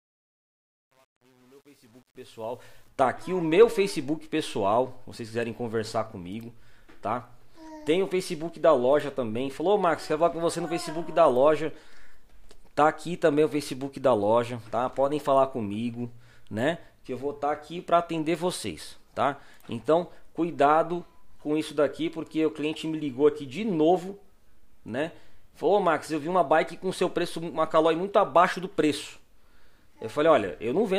vocês quiserem ver, me falar comigo no meu Facebook pessoal. Tá aqui o meu Facebook pessoal, se vocês quiserem conversar comigo, tá? Tem o Facebook da loja também. Falou, Max, quero falar com você no Facebook da loja. Tá aqui também o Facebook da loja, tá? Podem falar comigo, né? Que eu vou estar tá aqui para atender vocês, tá? Então, cuidado com isso daqui, porque o cliente me ligou aqui de novo, né? Falou, Max, eu vi uma bike com seu preço, uma Caloi muito abaixo do preço. Eu falei, olha, eu não vendo